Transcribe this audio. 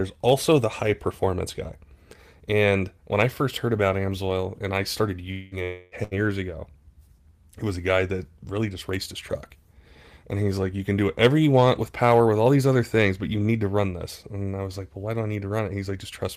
there's also the high performance guy. And when I first heard about AMSOIL and I started using it 10 years ago, it was a guy that really just raced his truck. And he's like, You can do whatever you want with power, with all these other things, but you need to run this. And I was like, Well, why do I need to run it? he's like, Just trust